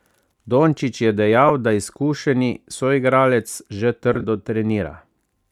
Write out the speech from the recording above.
Dončić je dejal, da izkušeni soigralec že trdo trenira.